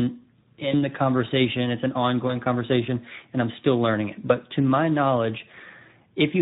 been in the conversation, it's an ongoing conversation, and I'm still learning it. But to my knowledge, if you